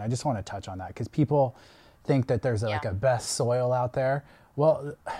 i just want to touch on that because people think that there's a, yeah. like a best soil out there well